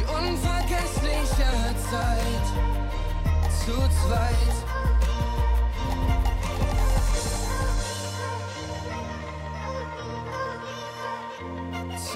unvergessliche Zeit zu zweit. zu